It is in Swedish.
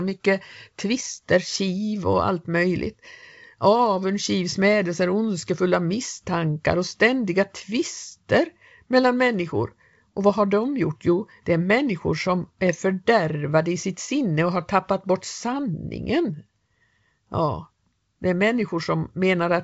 mycket tvister, kiv och allt möjligt avund, kiv, smädelser, ondskefulla misstankar och ständiga tvister mellan människor. Och vad har de gjort? Jo, det är människor som är fördärvade i sitt sinne och har tappat bort sanningen. Ja, det är människor som menar att